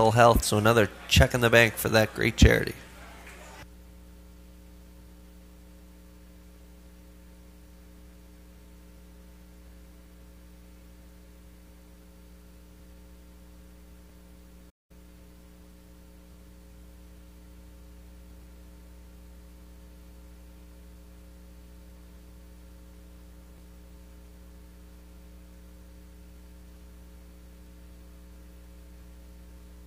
Health. So another check in the bank for that great charity.